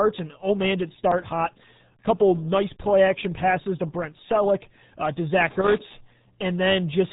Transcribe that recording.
and oh man, did start hot. A couple nice play action passes to Brent Celek, uh, to Zach Ertz and then just